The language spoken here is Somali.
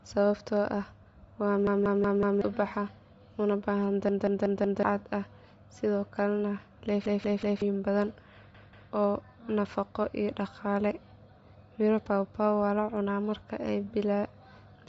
sababtoo ah waa miro si fudud u baxa una baahan daryeel dhexdhexaad ah sidoo kalena leh faa’iidooyin badan oo nafaqo iyo dhaqaale. Miro pawpaw waa la cunaa marka ay bislaadaan